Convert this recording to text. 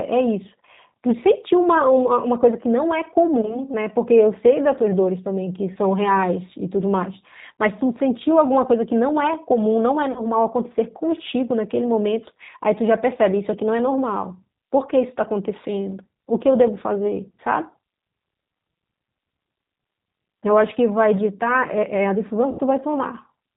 é isso. Tu sentiu uma, uma, uma coisa que não é comum, né? Porque eu sei das tuas dores também, que são reais e tudo mais. Mas tu sentiu alguma coisa que não é comum, não é normal acontecer contigo naquele momento. Aí tu já percebe, isso aqui não é normal. Por que isso está acontecendo? O que eu devo fazer, sabe? Eu acho que vai ditar é, é a decisão tu vai tomar.